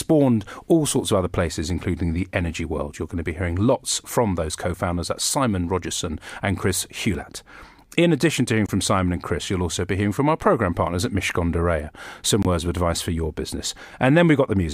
spawned all sorts of other places, including the energy world. You're going to be hearing lots from those co founders. That's Simon Rogerson and Chris Hulatt. In addition to hearing from Simon and Chris, you'll also be hearing from our program partners at Mishcon de Reya, some words of advice for your business. And then we've got the music,